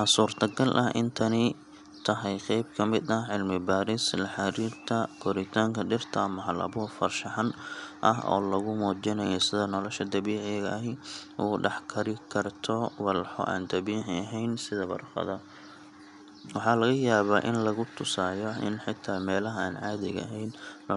suurtagal ah in tani tahay qayb ka mid ah cilmi-baaris la xiriirta koritaanka dhirta ama hal-abuur farshaxan ah oo lagu muujinayo sida nolosha dabiiciga ahi ugu dhex kori karto walxo aan dabiici ahayn sida warqadda. Waxaa laga yaabaa in lagu tusayo in xitaa meelaha aan caadiga ahayn,